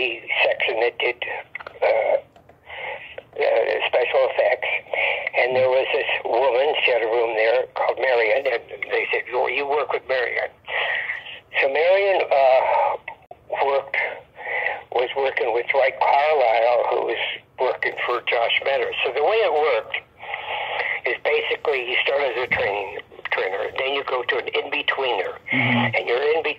section that did uh, uh, special effects, and there was this woman. She had a room there called Marion, and they said, well, "You work with Marion." So Marion uh, worked was working with Dwight Carlisle, who was working for Josh Meador. So the way it worked is basically he started as a trainee thinner, then you go to an in-betweener, mm-hmm. and you're